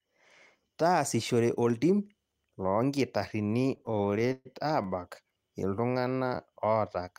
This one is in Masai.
Taasishore oltim loonkitarrini oret aabak iltungana oota